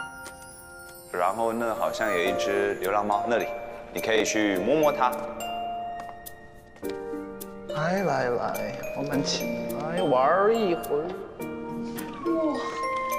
然后那好像有一只流浪猫那里，你可以去摸摸它。来来来，我们起来玩一会儿。